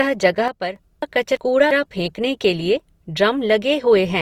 जगह पर, कूड़ा कचरा फेंकने के लिये, ड्रम लगे हुए